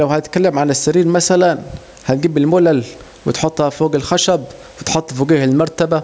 لو هنتكلم على موضوع السرير مسلا، هتجيب الملل وتحطها فوج الخشب وتحط فوجيها المرتبة